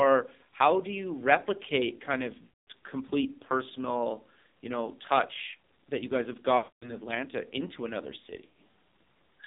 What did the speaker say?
or how do you replicate kind of complete personal you know touch that you guys have got Atlanta into another city